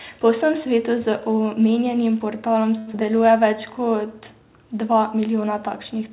Po vsem svetu z omenjenim portalom sodeluje več kot dva milijona takšnih